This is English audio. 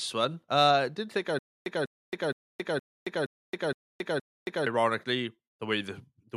this one. Uh, I didn't think I'd ironically, the way the, the